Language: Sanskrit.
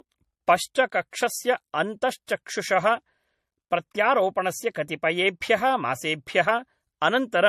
पश्चकक्षस्य अन्तःचक्षुषः प्रत्यारोपणस्य कतिपयेभ्यः मासेभ्यः अनन्तरं